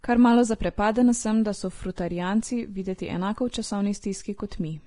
Kar malo zaprepadena sem, da so frutarijanci videti enako v časovni stiski kot mi.